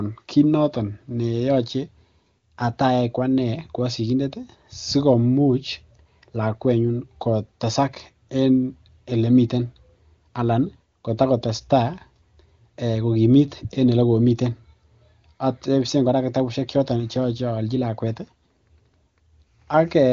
kiit noton neyochei atayai ko ane ko asikindet sikomuch lakwenyu kotesak eng olemiten alan kotokotestai kokimit eng olekomiten atepsen kora kitabushek choton cheyochei allchi lakwet ak